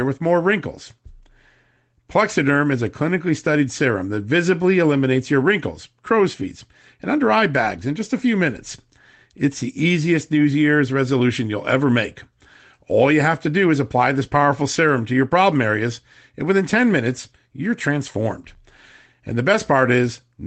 with more wrinkles. Plexiderm is a clinically studied serum that visibly eliminates your wrinkles, crow's feet, and under eye bags in just a few minutes. It's the easiest New Year's resolution you'll ever make. All you have to do is apply this powerful serum to your problem areas, and within 10 minutes, you're transformed. And the best part is